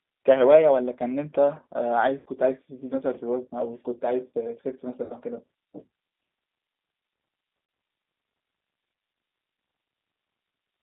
كهوايه ولا كان انت آه، عايز كنت عايز تزيد مثلا في الوزن او كنت عايز تخس مثلا او كده